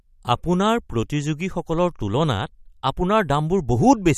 আপোনাৰ প্ৰতিযোগীসকলৰ তুলনাত আপোনাৰ দামবোৰ বহুত